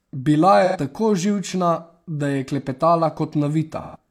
Bila je tako živčna, da je klepetala kot navita.